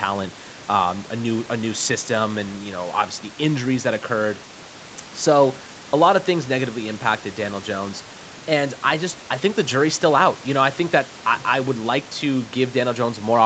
talent, um, a new a new system, and you know obviously the injuries that occurred. So a lot of things negatively impacted Daniel Jones. And I just I think the jury's still out. You know, I think that I, I would like to give Daniel Jones more